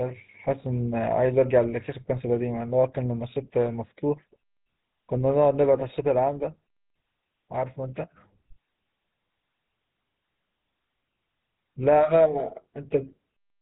عارف حاسس إن عايز أرجع لكشف كنز القديمة اللي هو كان لما الشط مفتوح كنا نقعد نبعد على الشط العام ده عارفه أنت؟ لا بقى لا. أنت